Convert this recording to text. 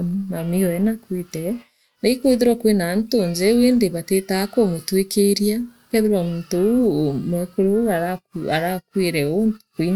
mamiowe nakuite na ikwithirwa kwina antu njou indi batitaa ku uthikiria ukenthira muntu uu mwekuru uu ara arakwire ou uu ntuku inya